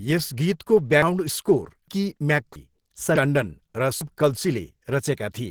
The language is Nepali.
यस गीतको background score Mickey McCleary, Samir Tandon र कल्सीले रचेका थिए।